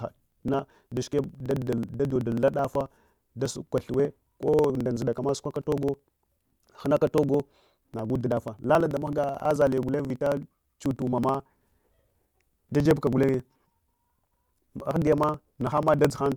unɗe dadodul dafah dasuko hewe ko nɗa ɗzudaka sukakalu wnga, hunakatu wogo nagu dudafah, laladamaghga zalliya gulenye chutumama ɗaɗebka gulenye ahəryama nahanma dadzuhan